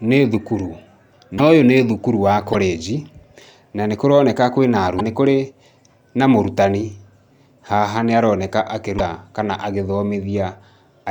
nĩ thukuru, ũyũ nĩ thukuru wa college. Na nĩ kũroneka kwĩna arutwo, nĩ kũrĩ na mũrutani haha nĩ aroneka akĩruta kana agĩthomithia